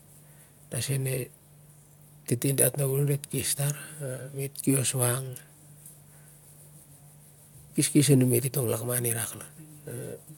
ta sen e tata diat na uring diat kes tar a mit kios wang, keskes a numat tong an lakman i raka ning